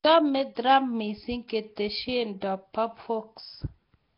Chame Trump missing ketesyento bo Fox